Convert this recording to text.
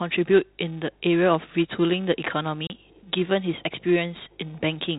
contribute in the area of retooling the economy given his experience in banking